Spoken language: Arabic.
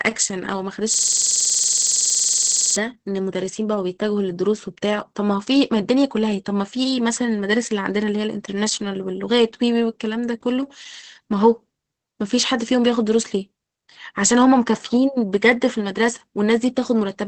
اكشن او ما خدتش ده ان المدرسين بقوا بيتجهوا للدروس وبتاع طب ما هو في ما الدنيا كلها هي طب ما في مثلا المدارس اللي عندنا اللي هي الانترناشونال واللغات وي وي والكلام ده كله ما هو ما فيش حد فيهم بياخد دروس ليه عشان هما مكافيين بجد في المدرسة والناس دي بتاخد مرتبات